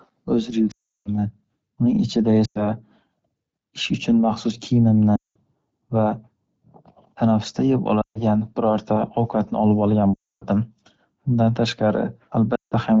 o’z ryukzakimni, uning ichida ish uchun maxsus kiyimimni va tanaffusda yeb oladigan birorta ovqatni olib olgan bo’lardim. Undan tashqari albatta